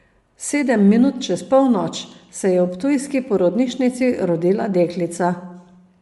Sedem minut čez polnoč se je v ptujski porodnišnici rodila deklica.